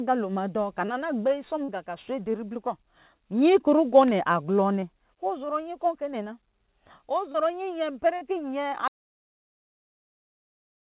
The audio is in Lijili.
aga lo kɔ ɔma dɔɔ kɔ ana gbɛ isɔ muga ka na swe dɔ ribli kɔ nyi kɔ rugɔ nɛ a lɔɔ nɛ wɔ zɔrɔ nyi nyɛ ipɛrɛ kɔ nyɛ adu